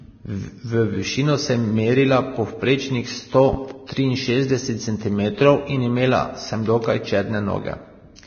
V višino sem merila povprečnih sto triinšestdeset centimetrov in imela sem dokaj čedne noge.